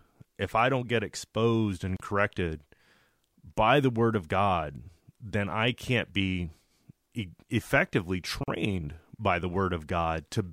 if I don't get exposed and corrected by the word of God, then I can't be e- effectively trained by the word of God to